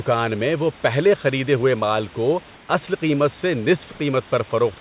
دکان میں وہ پہلے خریدے ہوئے مال کو اصل قیمت سے نصف قیمت پر فروخت